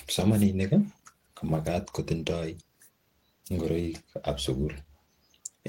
kipsomaninik ko magat kotindoi ngoroik ao sukul.